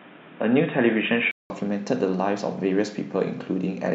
A New television Show documented The Lives of various People including